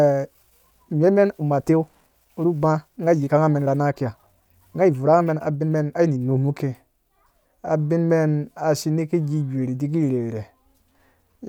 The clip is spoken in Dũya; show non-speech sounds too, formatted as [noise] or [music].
[hesitation] ghwemen u mateu ru bã ngha yikangh men na nangha kiya ngha vjura ngha men abimen ai nuke abinme asi neke gwihwar ki rherhe